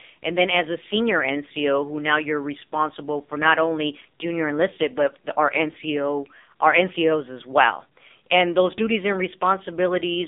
and then as a senior NCO who now you're responsible for not only junior enlisted but the, our NCO, our NCOs as well and those duties and responsibilities